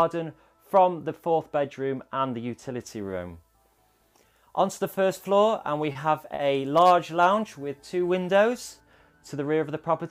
garden from the fourth bedroom and the utility room. Onto the first floor and we have a large lounge with two windows to the rear of the property